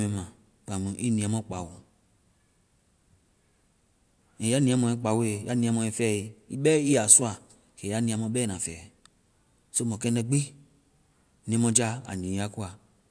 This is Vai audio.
mɛ ma, kpaŋ mu ii ndiamɔ kpao. And ya ndiamɔɛ kpaoe, ya ndiamɔɛ fɛe, ii bɛ ii ya sɔa kɛya ndiamɔ bɛna fɛ. So mɔkɛndɛ gbi, ndiamɔja, a nyii ya koa.